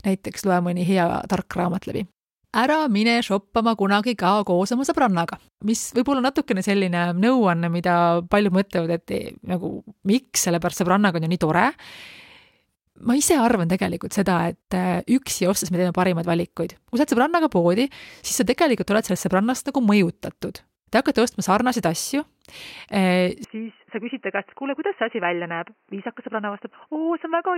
näiteks loe mõni hea tark raamat läbi ära mine shoppama kunagi ka koos oma sõbrannaga, mis võib olla natukene selline nõuanne, mida paljud mõtlevad, et nagu miks, sellepärast sõbrannaga on ju nii tore. ma ise arvan tegelikult seda, et äh, üksi ostes me teeme parimaid valikuid. kui sa oled sõbrannaga poodi, siis sa tegelikult oled sellest sõbrannast nagu mõjutatud. Te hakkate ostma sarnaseid asju, äh, siis sa küsid ta käest, et kuule, kuidas see asi välja näeb. viisakas sõbranna vastab, oo, see on väga